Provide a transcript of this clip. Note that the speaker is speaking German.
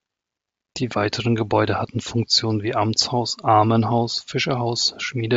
Die weiteren Gebäude hatten Funktionen wie Amtshaus, Armenhaus, Fischerhaus,